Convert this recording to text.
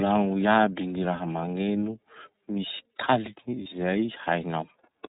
Volagno iaby gny raha magneno misy taliny zay hainao.